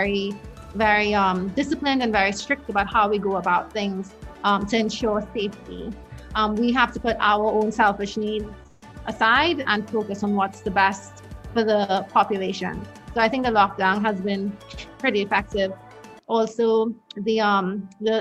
very very um, disciplined and very strict about how we go about things um, to ensure safety. Um, we have to put our own selfish needs aside and focus on what's the best for the population. So I think the lockdown has been pretty effective. Also, the um, the,